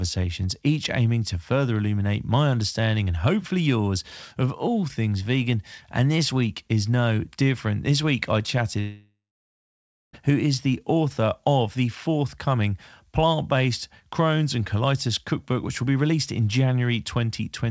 conversations, each aiming to further illuminate my understanding and hopefully yours of all things vegan. And this week is no different. This week, I chatted who is the author of the forthcoming plant based Crohn's and colitis cookbook, which will be released in January 2023.